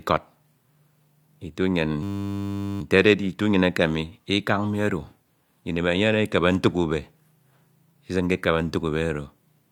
Ikod, nte ededi Itu nnyin eke mi, Ikan mi odu, nnyin Imenyene ekebe ntuk ube, isin ke ekebe ntuk ube oro